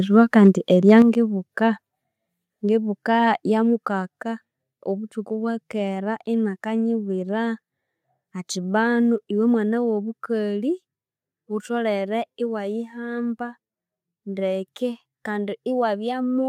kandi eryangibuka, ngibuka yamukaka obuthuku bwakera inakanyibwira athi bwanu iwe mwana w'obukali wutholhere iwayihamba ndeke kandi iwabya